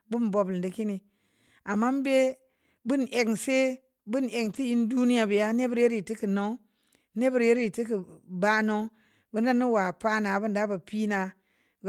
bum bo'o’ de’ kii ni dmam be’ bun ek se bun ek teda’ duniya bi'a ne’ bure’ ri tukun no'o’ ne’ bure’ nii tukun ba no'o’ wo'o’ nun nuwa pana von da bo'o’ pii na